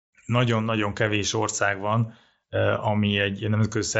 Nagyon-nagyon kevés ország van, e, ami egy nemzetközi